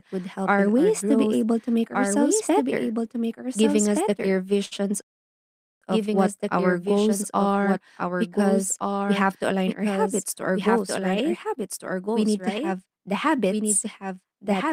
would help with our growth are ways to be able to make ourselves better, giving us the clear visions of what our goals are, because we have to align our habits to our goals, right? We need to have the habits that